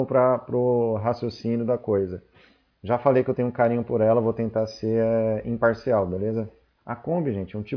para o raciocínio da coisa. Já falei que eu tenho um carinho por ela, vou tentar ser é, imparcial, beleza? A Kombi, gente, é um tipo